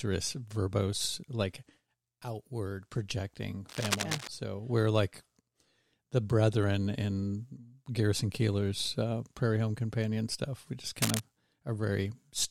verbose, like outward projecting family. Yeah. So we're like the brethren in Garrison Keillor's uh, Prairie Home Companion stuff. We just kind of are very